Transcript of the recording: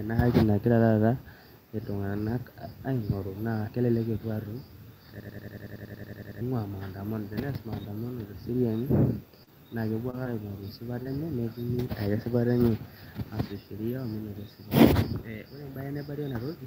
ina haki nagira iltung'anak aing'oru kelelek epuo aatum ing'uaa maandamano, tenees maandamano teseriani naa kepuo ake aing'oru esipata enya aasuj sheria ore embaye naibarie ena toki